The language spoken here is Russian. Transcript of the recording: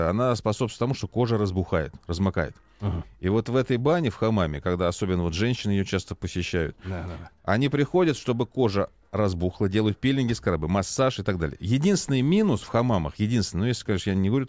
она способствует тому, что кожа разбухает, размокает. Угу. И вот в этой бане, в хамаме, когда особенно вот женщины ее часто посещают, да, да, да. они приходят, чтобы кожа разбухла, делают пилинги, скрабы, массаж и так далее. Единственный минус в хамамах, единственный, ну если, конечно, я не говорю